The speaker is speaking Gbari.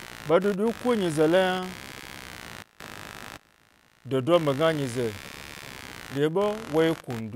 ɓe dudu ku nyize lo yna, dodomi gne nyize reɓe woyi kun